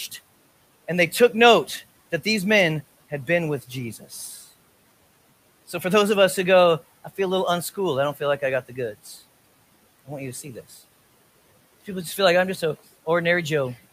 and they took note that these men had been with Jesus." So, for those of us who go, I feel a little unschooled, I don't feel like I got the goods, I want you to see this. People just feel like I'm just an ordinary Joe,